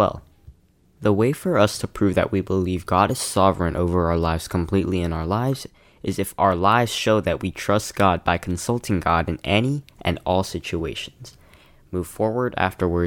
well. The way for us to prove that we believe God is sovereign over our lives completely in our lives is if our lives show that we trust God by consulting God in any and all situations move forward afterwards,